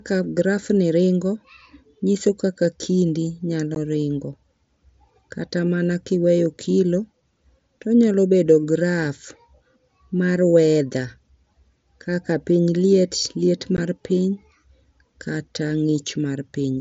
kaka graph ni ringo nyiso kaka kindi nyalo ringo . Kata mana kiweyo kilo to nyalo bedo graph mar weather kaka piny liet , liet mar piny kata ng'ich mar piny.